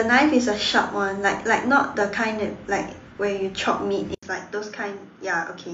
knife is a sharp one like like not the kind that like where you chop meat it's like those kind ya okay